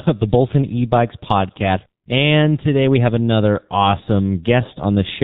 of the Bolton e Bikes podcast. And today we have another awesome guest on the